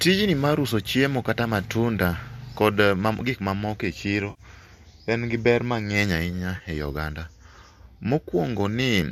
Tijni mar uso chiemo kata matunda kod gik mamoko echiro en gi ber mang'eny ahinya eyi oganda. Mokuongoni